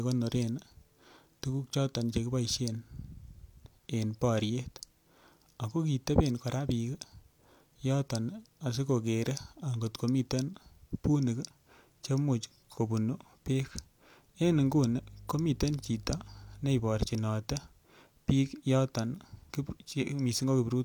kekonoren tuguk choton chekiboisien en boriet ako kiteben kora biik asikokere kotko miten bunik chemuch kobun beek. En nguni komiten chito neiborchinote biik yoton missing' ko